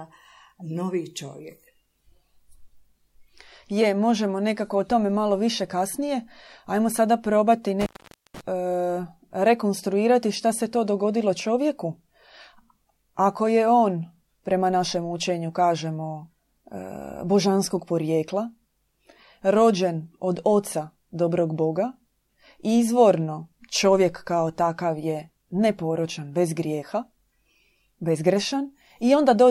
novi čovjek. Je, možemo nekako o tome malo više kasnije. Ajmo sada probati e, rekonstruirati šta se to dogodilo čovjeku. Ako je on, prema našem učenju kažemo, e, božanskog porijekla, rođen od oca dobrog Boga, izvorno čovjek kao takav je neporočan, bez grijeha, bezgrešan i onda dođe